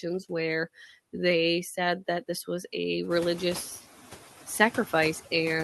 where they said that this was a religious sacrifice and